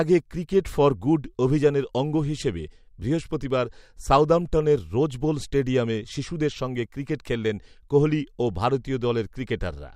আগে cricket for good অভিযানের অঙ্গ হিসেবে বৃহস্পতিবার সাউদাম্পটনের রোজ বোল স্টেডিয়ামে শিশুদের সঙ্গে ক্রিকেট খেললেন কোহলি ও ভারতীয় দলের ক্রিকেটাররা